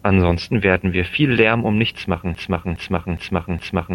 ansonsten werden wir viel Lärm um nichts machen,